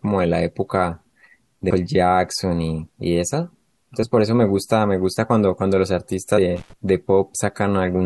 como de la época de Michael Jackson y, y esa. Entonces, por eso me gusta, me gusta cuando, cuando los artistas de, de pop sacan algún,